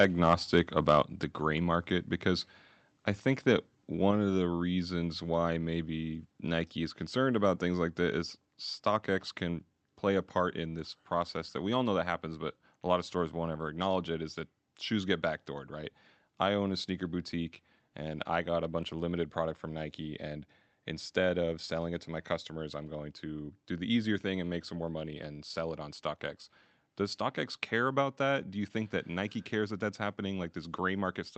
agnostic about the gray market because I think that one of the reasons why maybe Nike is concerned about things like this is StockX can play a part in this process that we all know that happens, but a lot of stores won't ever acknowledge it. Is that shoes get backdoored, right? I own a sneaker boutique and I got a bunch of limited product from Nike and instead of selling it to my customers, I'm going to do the easier thing and make some more money and sell it on StockX. Does StockX care about that? Do you think that Nike cares that that's happening, like this gray market stuff?